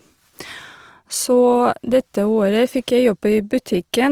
Så dette året fikk jeg jobb i butikken.